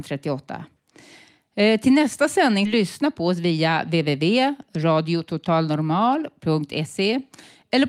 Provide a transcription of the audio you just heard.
38. Eh, till nästa sändning lyssna på oss via www.radiototalnormal.se eller